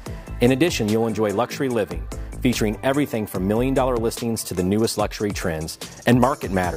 In addition, you'll enjoy luxury living, featuring everything from million dollar listings to the newest luxury trends, and Market Matters,